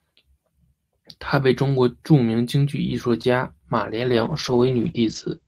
她被中国著名京剧艺术家马连良收为女弟子